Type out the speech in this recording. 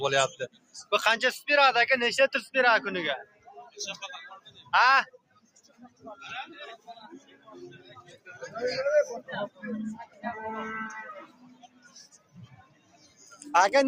bo'lyapti bu qancha sut beradi aka nechta litr sut beradi kuniga ha aka